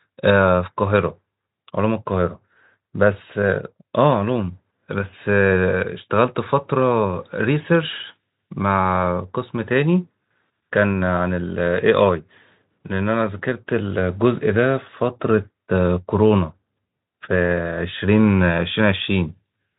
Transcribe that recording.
آه، في القاهرة علوم القاهرة بس آه آه، علوم بس آه، اشتغلت فترة ريسيرش مع قسم تاني كان عن ال AI لأن أنا ذاكرت الجزء ده في فترة آه، كورونا في عشرين عشرين عشرين